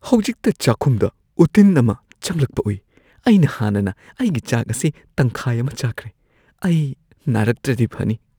ꯍꯧꯖꯤꯛꯇ ꯆꯥꯛꯈꯨꯝꯗ ꯎꯇꯤꯟ ꯑꯃ ꯆꯪꯂꯛꯄ ꯎꯏ꯫ ꯑꯩꯅ ꯍꯥꯟꯅꯅ ꯑꯩꯒꯤ ꯆꯥꯛ ꯑꯁꯤ ꯇꯪꯈꯥꯏ ꯑꯃ ꯆꯥꯈ꯭ꯔꯦ꯫ ꯑꯩ ꯅꯥꯔꯛꯇ꯭ꯔꯗꯤ ꯐꯅꯤ꯫